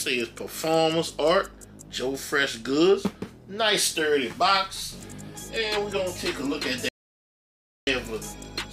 Say it's performance art, Joe Fresh Goods, nice sturdy box. And we're gonna take a look at that have a